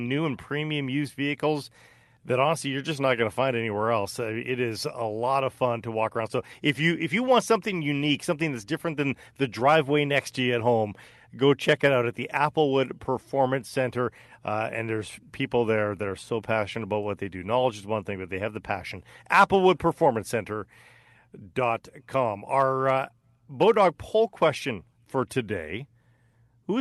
new and premium used vehicles that honestly you're just not going to find anywhere else. It is a lot of fun to walk around. So if you if you want something unique, something that's different than the driveway next to you at home, Go check it out at the Applewood Performance Center. Uh, and there's people there that are so passionate about what they do. Knowledge is one thing, but they have the passion. ApplewoodPerformanceCenter.com. Dot com. Our uh, Bodog poll question for today who